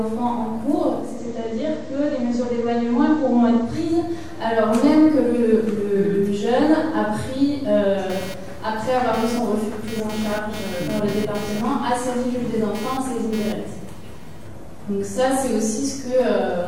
enfants en cours, c'est-à-dire que les mesures d'éloignement pourront être prises alors même que le, jeune a pris, euh, après avoir eu son refus prise en charge euh, par le département, à saisi juge des enfants en saisine directe. Donc ça, c'est aussi ce que,